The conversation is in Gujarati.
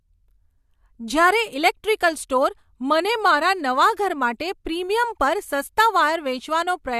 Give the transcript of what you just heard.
જ્યારે ઇલેક્ટ્રિકલ સ્ટોર મને મારા નવા ઘર માટે પ્રીમિયમ પર સસ્તા વાયર વેચવાનો